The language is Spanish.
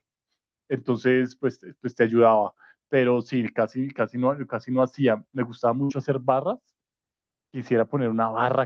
Entonces, pues, te- pues te ayudaba. Pero sí, casi, casi no, casi no hacía. Me gustaba mucho hacer barras. Quisiera poner una barra